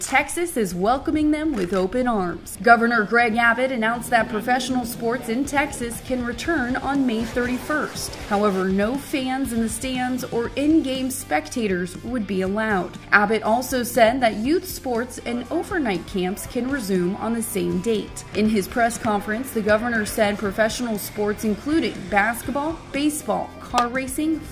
Texas is welcoming them with open arms. Governor Greg Abbott announced that professional sports in Texas can return on May 31st. However, no fans in the stands or in game spectators would be allowed. Abbott also said that youth sports and overnight camps can resume on the same date. In his press conference, the governor said professional sports, including basketball, baseball, car racing,